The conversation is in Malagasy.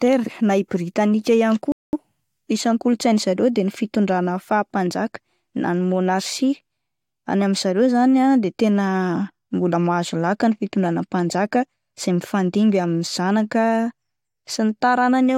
na i Britanika ihany koa, isan'ny kolotsain'ny zareo de ny fitondrana faha mpanjaka na ny monarchie, any amin'ny zareo izany ah de tena mbola mahazo laka ny fitondrana mpanjaka izay mifandimby amin'ny zanaka sy ny taranany